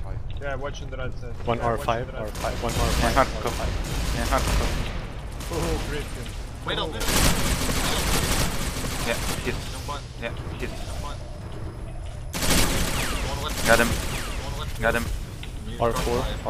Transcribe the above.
L5. Yeah, watching the right side. One R5, R5. Yeah, hard come. Oh, great kill. Middle, middle. Yeah, he's. One. one Got him.